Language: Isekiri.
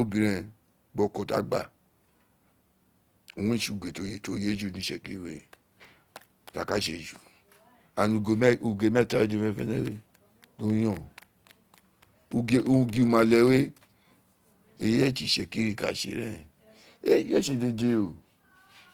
obiren biri oko ti aa gba owun re tsi uge ti o ye ju ni itse kiri we ti a ka tse ju uge meeta we dede fene fene we oyon uge uge umale we eyi tsi utse ti itsekiri ka tse reen ee tsi dede oo